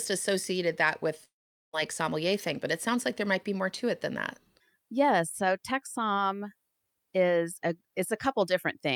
associated that with like sommelier thing, but it sounds like there might be more to it than that. Yes. Yeah, so TEXSOM is a it's a couple different